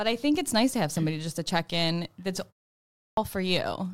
But I think it's nice to have somebody just to check in that's all for you.